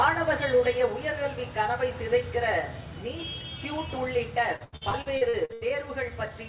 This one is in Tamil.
மாணவர்களுடைய உயர்கல்வி கனவை சிதைக்கிற நீட் கியூட் உள்ளிட்ட பல்வேறு தேர்வுகள் பற்றிய